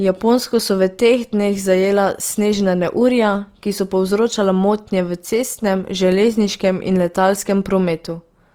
Japonsko so v teh dneh zajela snežna neurja, ki so povzročala motnje v cestnem, železniškem in letalskem prometu.